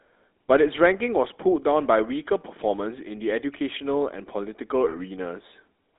but its ranking was pulled down by weaker performance in the educational and political arenas